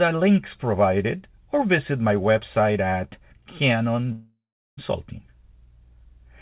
the links provided or visit my website at cannon.consulting.